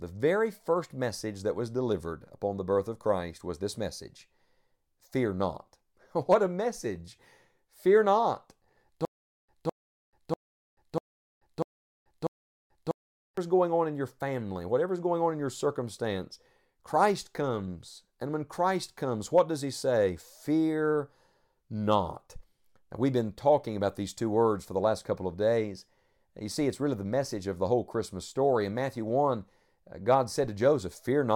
The very first message that was delivered upon the birth of Christ was this message Fear not. what a message! Fear not. Don't whatever's going on in your family, whatever's going on in your circumstance, Christ comes. And when Christ comes, what does he say? Fear not. Now, we've been talking about these two words for the last couple of days. You see, it's really the message of the whole Christmas story. In Matthew 1, uh, God said to Joseph, Fear